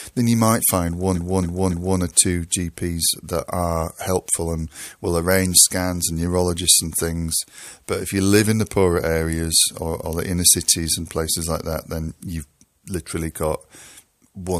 then you might find one or two GPs that are helpful and will arrange scans and neurologists and things. But if you live in the poorer areas or, or the inner cities and places like that, then you've literally got one